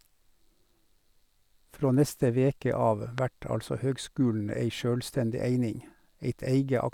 Frå neste veke av vert altså høgskulen ei sjølvstendig eining , eit eige